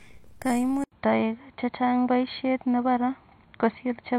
Kaimut toek chechang poishet nepo raa kosiir chepo